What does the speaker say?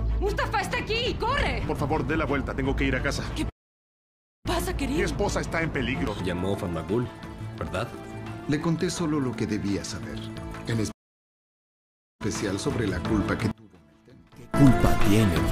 ¡Mustafa está aquí! ¡Corre! Por favor, dé la vuelta. Tengo que ir a casa. ¿Qué pasa, querido? Mi esposa está en peligro. Llamó Fatmagul, ¿verdad? Le conté solo lo que debía saber. En especial sobre la culpa que tuvo Meltem. ¿Qué culpa tiene